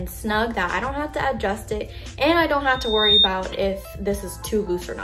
snug that I don't have to adjust it and I don't have to worry about if this is too loose or